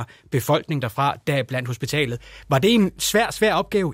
befolkningen derfra, der blandt hospitalet. Var det en svær, svær opgave?